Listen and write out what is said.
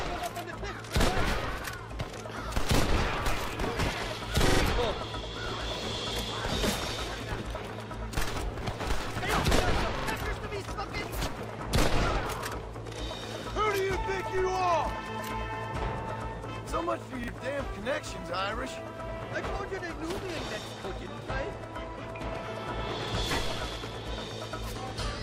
Irish. I told you they knew me in Mexico, did